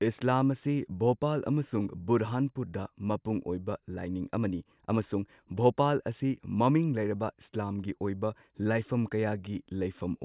ꯏꯁꯂꯥꯝ ꯑꯁꯤ ꯚꯣꯄꯥꯜ ꯑꯃꯁꯨꯡ ꯕꯨꯔꯍꯥꯟꯄꯨꯔꯗ ꯃꯄꯨꯡ ꯑꯣꯏꯕ ꯂꯥꯏꯅꯤꯡ ꯑꯃꯅꯤ꯫ ꯑꯃꯁꯨꯡ ꯚꯣꯄꯥꯜ ꯑꯁꯤ ꯃꯃꯤꯡ ꯂꯩꯔꯕ ꯏꯁꯂꯥꯝꯒꯤ ꯑꯣꯏꯕ ꯂꯥꯏꯐꯝ ꯀꯌꯥꯒꯤ ꯂꯩꯐꯝ